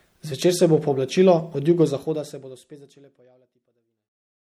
Zvečer se bo pooblačilo, od jugozahoda se bodo spet začele pojavljati padavine.